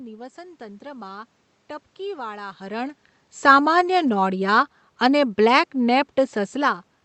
નિવસનતંત્રમાં ટપકીવાળા હરણ, સામાન્ય નોળિયા અને બ્લેક નેપ્ડ સસલા